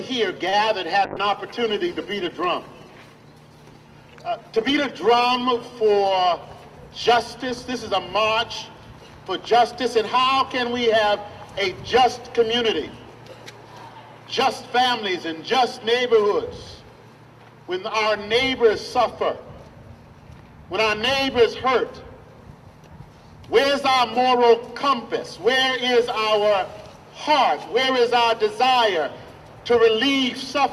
here gathered has an opportunity to beat a drum. Uh, to beat a drum for justice. This is a march for justice. And how can we have a just community, just families, and just neighborhoods when our neighbors suffer, when our neighbors hurt? Where's our moral compass? Where is our heart? Where is our desire to relieve suffering?